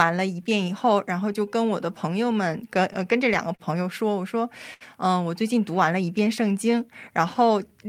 完了一遍以后，然后就跟我的朋友们，跟呃跟这两个朋友说，我说，嗯，我最近读完了一遍圣经，然后